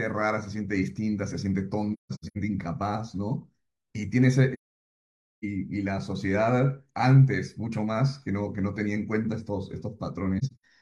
rara, se siente distinta, se siente tonta, se siente incapaz, ¿no? Y tiene ese, y, y la sociedad antes, mucho más, que no, que no tenía en cuenta estos, estos patrones,